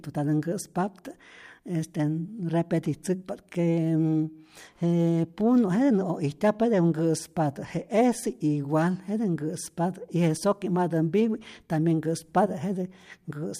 ijtu tambien kä'spaptä', este nn- repetitzäkpa't que je punu' jete nä'oj ijtyajpa jete nkä'spatä, je ejsi igual, jete nkä'spatä, y je soki' matä mpiwi' tambien nkä'spatä, jete